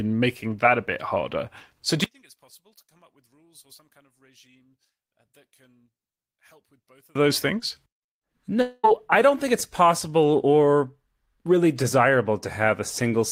in making that a bit harder. So, do you think it's possible to come up with rules or some kind of regime uh, that can help with both of those things? No, I don't think it's possible or really desirable to have a single